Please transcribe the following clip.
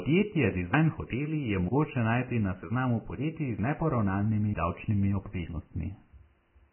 Podjetje Dizajn Hoteli je mogoče najti na seznamu podjetij z neporavnanimi davčnimi obveznostmi.